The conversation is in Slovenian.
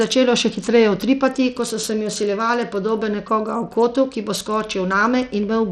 začelo še hitreje utripati, ko so se mi vsiljevale podobe nekoga v kotu, ki bo skočil name in me